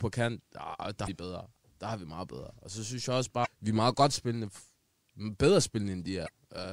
på kant. Ah, der vi bedre. Der har vi meget bedre. Og så synes jeg også bare, vi er meget godt spillende. Bedre spillende, end de er.